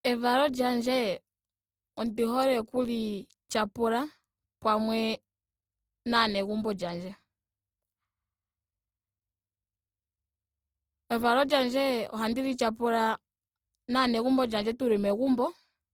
Evalo lyandje ondi hole okuli tyapula pamwe naanegumbo lyandje. Evalo lyandje ohandi li tyapula naanegumbo lyandje tuli megumbo